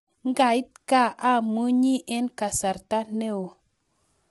Ngait kaa amunyii eng kasartaa ne o